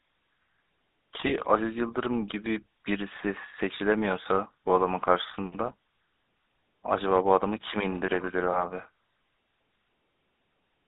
Ki Aziz Yıldırım gibi birisi seçilemiyorsa bu adamın karşısında acaba bu adamı kim indirebilir abi?